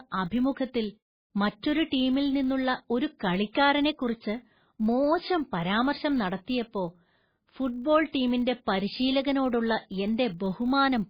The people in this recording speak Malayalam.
അഭിമുഖത്തിൽ മറ്റൊരു ടീമിൽ നിന്നുള്ള ഒരു കളിക്കാരനെക്കുറിച്ച് മോശം പരാമർശം നടത്തിയപ്പോ ഫുട്ബോൾ ടീമിന്‍റെ പരിശീലകനോടുള്ള എന്‍റെ ബഹുമാനം